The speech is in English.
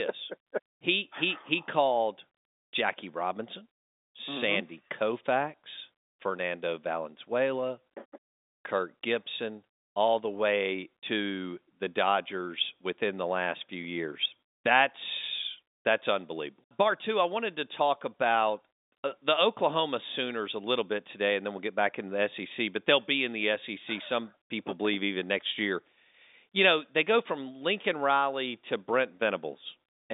this. He he he called Jackie Robinson, mm-hmm. Sandy Koufax, Fernando Valenzuela, Kirk Gibson, all the way to the Dodgers within the last few years. That's that's unbelievable. Bartoo, I wanted to talk about uh, the Oklahoma Sooners a little bit today, and then we'll get back into the SEC. But they'll be in the SEC. Some people believe even next year. You know, they go from Lincoln Riley to Brent Venables.